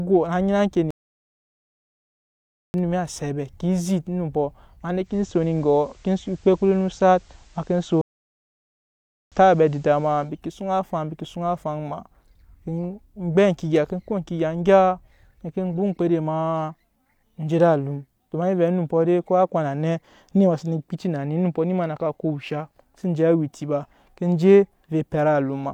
go á nyina ŋke onum asabat ke zit onumpɔ ma neke son egɔ ke okpe no ko liga osat ma ke son tap ambe adida ma mbi ke suŋ afaŋ mbi ke suŋ afaŋ maa en gbɛp eŋke egya ke ko eŋke egya gya ne ke gba oŋmkpede ma en je ed'alum don ma nyi vɛɛ onumpɔ dei ko á kpa na nɛ onet ma sene kpa eti na ni onumpɔ eni ma na ka ko wusha xsen je awa eti ba ke je ovɛ epɛt alum ma.